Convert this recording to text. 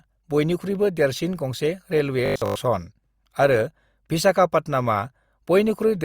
बयनिख्रुइ देरसिन गंसे रेलवे जंक्शन आरो विशाखापत्तनमआ बयनिख्रुइ